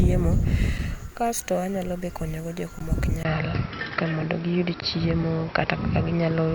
chiemo ,kasto be anyalo konyo go jomak ok nyal kaka kamondo giyud chiemo kata kaka ginyalo